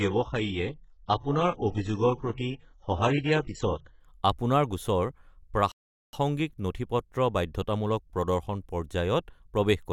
ব্যৱসায়ীয়ে আপোনাৰ অভিযোগৰ প্ৰতি সঁহাৰি দিয়াৰ পিছত, আপোনাৰ গোচৰ প্ৰাসংগিক নথি-পত্ৰ বাধ্যতামূলক প্ৰদৰ্শন পৰ্যায়ত প্ৰৱেশ